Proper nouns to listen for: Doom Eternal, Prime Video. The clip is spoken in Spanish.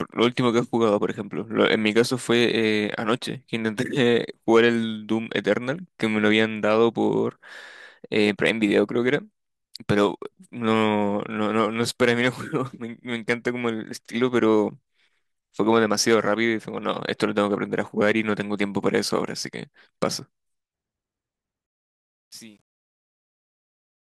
lo último que has jugado, por ejemplo? Lo- en mi caso fue eh, anoche, que intenté eh, jugar el Doom Eternal, que me lo habían dado por eh, Prime Video, creo que era. Pero no, no, no, no es para mí el juego. Me, me encanta como el estilo, pero fue como demasiado rápido y fue como, no, esto lo tengo que aprender a jugar y no tengo tiempo para eso ahora, así que paso. Sí,